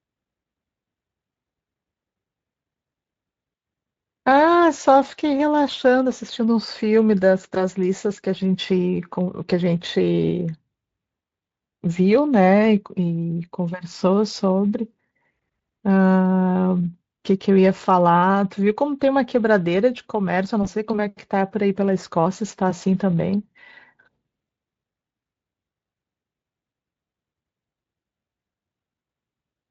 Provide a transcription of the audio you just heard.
Ah, só fiquei relaxando, assistindo uns filmes das, das listas que a gente con- que a gente viu, né? E, e conversou sobre. Ah, o que que eu ia falar? Tu viu como tem uma quebradeira de comércio? Eu não sei como é que tá por aí pela Escócia, se tá assim também.